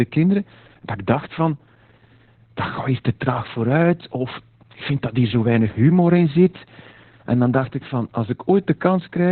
kinderen, dat ik dacht van, dat gaat hier te traag vooruit, of ik vind dat hier zo weinig humor in zit. En dan dacht ik van, als ik ooit de kans krijg,